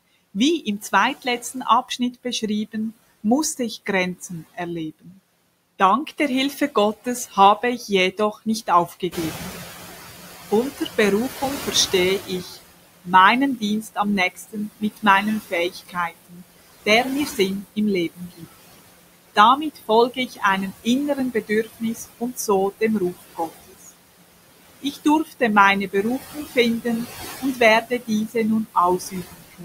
Wie im zweitletzten Abschnitt beschrieben, musste ich Grenzen erleben. Dank der Hilfe Gottes habe ich jedoch nicht aufgegeben. Unter Berufung verstehe ich meinen Dienst am nächsten mit meinen Fähigkeiten, der mir Sinn im Leben gibt. Damit folge ich einem inneren Bedürfnis und so dem Ruf Gottes. Ich durfte meine Berufung finden und werde diese nun ausüben